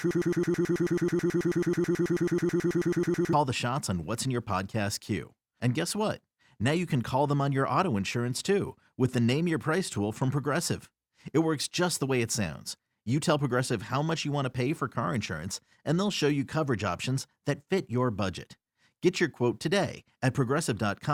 true call the shots on what's in your podcast queue. And guess what? Now you can call them on your auto insurance too, with the Name Your Price tool from Progressive. It works just the way it sounds you tell Progressive how much you want to pay for car insurance, and they'll show you coverage options that fit your budget. Get your quote today at progressive.com